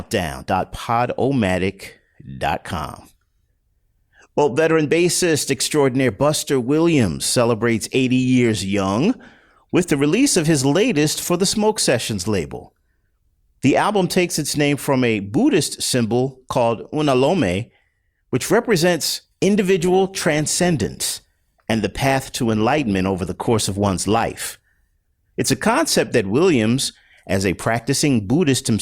countdown.podomatic.com. Well, veteran bassist extraordinaire Buster Williams celebrates 80 years young with the release of his latest for the Smoke Sessions label. The album takes its name from a Buddhist symbol called Unalome, which represents individual transcendence and the path to enlightenment over the course of one's life. It's a concept that Williams, as a practicing Buddhist